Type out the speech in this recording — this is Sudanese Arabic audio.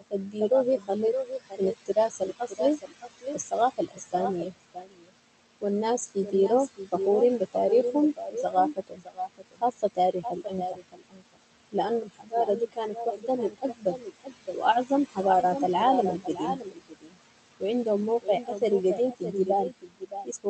ثقافة بيرو هي خليط من التراث ال اصلي و الثقافة الإسبانية و الناس في بيرو فخورين بتاريخهم و ثقافتهم، خاصة تاريخ الإنكا، لانو الحضارة دي كانت واحدة من اكبر و اعظم حضارات العالم القديم و عندهم موقع اثري قديم في الجبال، اسمو